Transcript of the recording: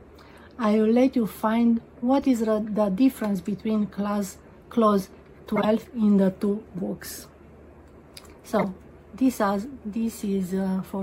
I will let you find what is the difference between clause, clause 12 in the two books. So this, has, this is uh, for